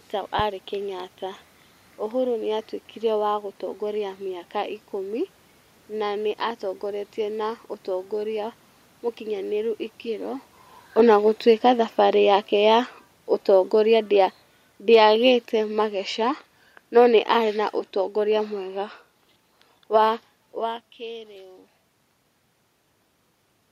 eta arĩ Kenyatta. Uhuru nĩatuĩkire wa gũtongoria mĩaka ikũmi na nĩatongoretie na ũtongoria mũkinyanĩru ikĩro ona gutuĩka thabarĩ yake ya ũtongoria ndĩagĩte mageca, no nĩarĩ na ũtongoria mwega wa wa kĩrĩu. Pause